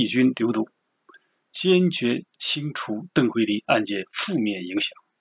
军流毒，坚决清除邓慧林案件负面影响。